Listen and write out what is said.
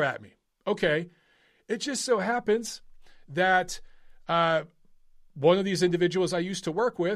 at me. Okay. It just so happens that uh, one of these individuals I used to work with